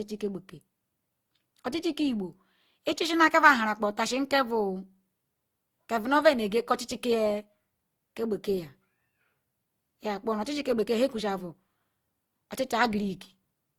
ochichi ke-gbekee. Ochichi ke-igbo Ichisina kebu rakpa otasi keveoo keve nu ovavnega nu ochichi kia ke gbekeeyam yepkonu. Ochichi ke-gbekee nha akusui bu ochichi Agregic